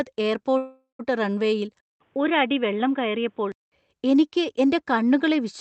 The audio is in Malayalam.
എയർപോർട്ട് റൺവേയിൽ ഒരു അടി വെള്ളം കയറിയപ്പോൾ എനിക്ക് എന്‍റെ കണ്ണുകളെ